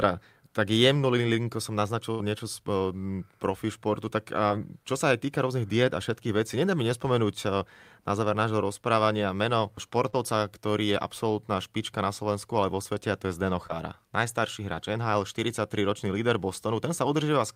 teda tak jemno linko som naznačil niečo z profi športu, tak čo sa aj týka rôznych diet a všetkých vecí, nedá mi nespomenúť na záver nášho rozprávania meno športovca, ktorý je absolútna špička na Slovensku, ale vo svete a to je Zdeno Chára. Najstarší hráč NHL, 43-ročný líder Bostonu, ten sa udržíva v